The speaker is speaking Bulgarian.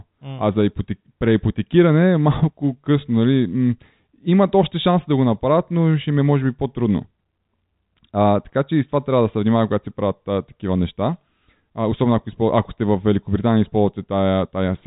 Mm. А за ипотек... преипотекиране е малко късно, нали? Имат още шанс да го направят, но ще им е може би по-трудно. А, така че и с това трябва да се внимава, когато се правят а, такива неща. А, особено ако, използ... ако сте в Великобритания, използвате тая, тая